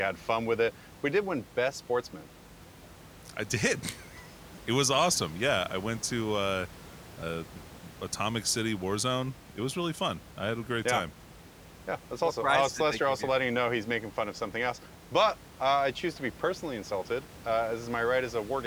had fun with it. We did win best sportsman. I did. It was awesome. Yeah, I went to uh, uh, Atomic City Warzone. It was really fun. I had a great yeah. time. Yeah, that's awesome. Alex Lester. also letting you know he's making fun of something else. But uh, I choose to be personally insulted, uh, as is my right as a wargamer